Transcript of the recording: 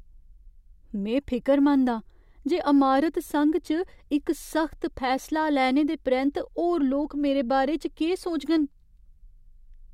में फिकरमंद आं जे अमारत संघ च इक सख्त फैसला लैने दे परैंत्त होर लोक मेरे बारे च केह् सोचङन।